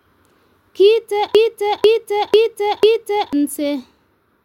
Kiite asigeurerense